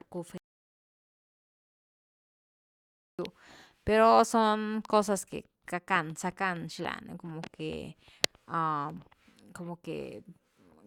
gacku feliz giu pero son cosas que gackan, sackan xilani como que-como que